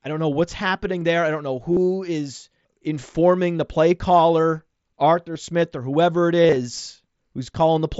I don't know what's happening there. I don't know who is informing the play caller, Arthur Smith or whoever it is who's calling the